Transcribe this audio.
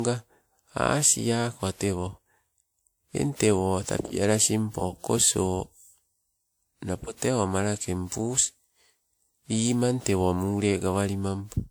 asiako tewo eng tewo tapialasimpo, koso napo teo malakeng, pus, imang tewo mule gawalimampo.